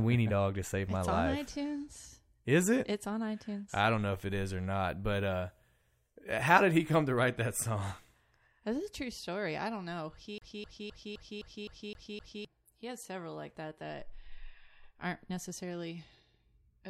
Weenie Dog to save my it's life. It's on iTunes. Is it? It's on iTunes. I don't know if it is or not, but uh, how did he come to write that song? is a true story. I don't know. He he has several like that that aren't necessarily